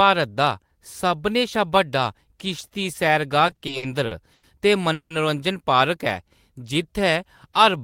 भारत दा सभनें शा बड्डा किश्ती सैरगाह् केंदर ते मनोरंजन पार्क ऐ जित्थै हर